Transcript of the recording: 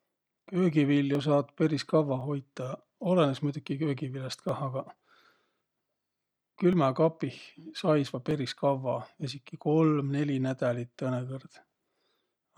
Köögiviljo saat peris kavva hoitaq. Olõnõs muidoki köögiviläst kah, agaq külmäkapih saisvaq peris kavva, esiki kolm-neli ndälit tõõnõkõrd.